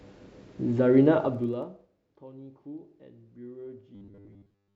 Zarinah Abdullah Tony Khoo and Beurel Jean Marie